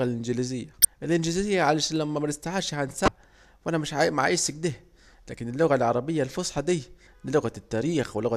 الانجليزية، الانجليزية عشان لو ممارستهاش هنساها وانا معايزشي اكده، لكن اللغة العربية ديه لغة التاريخ ولغة